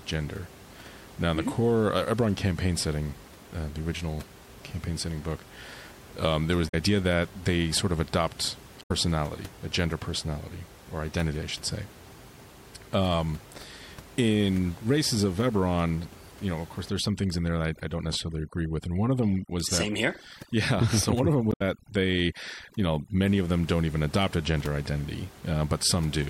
gender. Now, the mm-hmm. core uh, Eberron campaign setting, uh, the original campaign setting book, um, there was idea that they sort of adopt personality, a gender personality or identity, I should say. Um, in Races of Eberron, you know, of course, there's some things in there that I, I, don't necessarily agree with, and one of them was that same here. Yeah, so one of them that they, you know, many of them don't even adopt a gender identity, uh, but some do,